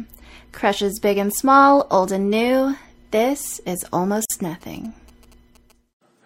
Crushes big and small, old and new. This is Almost Nothing.